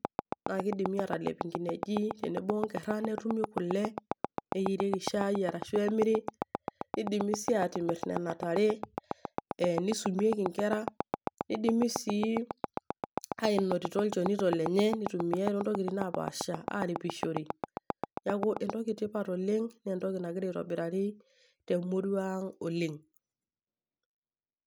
na keidimi atelep nkinejik tenebo onkera netumi kule neyierieki shai arashu emiri, keidimi sii atimir nona tare neisumieki nkera nidimi sii ainotito nchonito enye aitumia te nkotoi napaasha aripishore neaku entoki etipat oleng naa entoki nagira aitobirari temurua aang oleng.